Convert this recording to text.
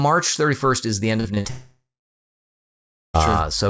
March 31st is the end of Nintendo's that's true. Uh, so